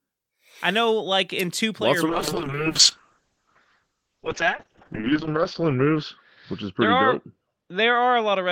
I know, like in two player, lots of mode, wrestling moves. What's that? You use some wrestling moves, which is pretty there are, dope. There are a lot of